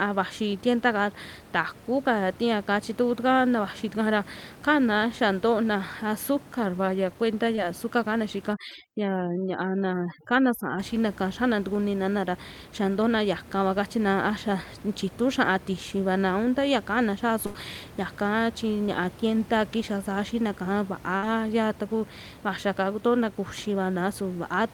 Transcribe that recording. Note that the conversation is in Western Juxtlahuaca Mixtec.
vaxi tiendaka takuka tiaka chi tuku taka, vaxi taka ra kana xia ntoona azúcarva ya kuenta ya suka kana xiika, ya ñia'a na kana sa'a xiinaka xiana tukunina na ra, xa ntona yakava kachina a xia chitu xi'a tixivana un taya kana xa'a su yaka, chi ña'a tienda kiya saa xiinaka vaaya taku vaxiaka kutona kuxivana su va'a